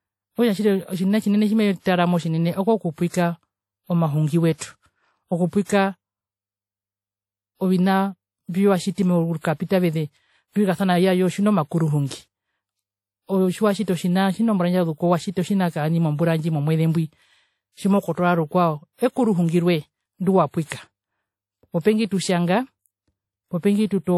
okutja tjiri otjina otjinene tjimetaramo tjimetaramo tjinene okokupwika omahungi yetu okupwika ovina mbiwatjiti morukapita veze mbikasana ayoo tjina omakuruhungi ove tjiwatjita otjina nao tjina ombura ndjazuko watjita otjina kaani mombura ndji momweze mbwi tjimokotoora rukwao ekuruhungi roye nduwapwika popengi tutjanga popengi tutoora